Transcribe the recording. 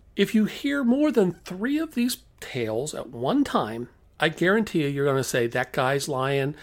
if you hear more than three of these tales at one time, I guarantee you you're going to say, that guy's lying,